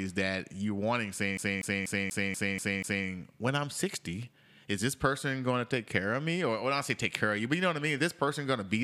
that you're wanting. Saying when I'm 60, is this person going to take care of me? Or when I say take care of you, but you know what I mean. Is this person going to be